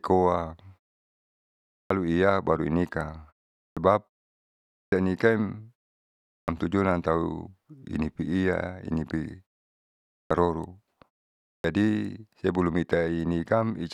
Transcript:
kalo iya baru inika sebab senikem am tujuanam tau inipiya inipi karoro jadi sebelum itainikam